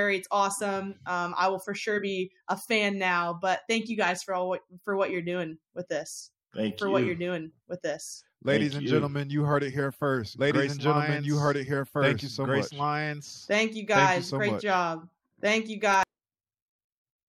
Prairie, it's awesome. Um, I will for sure be a fan now. But thank you guys for all what, for what you're doing with this. Thank you, ladies and gentlemen. You heard it here first. Grace Lyons, thank you so much. Thank you guys. Great job.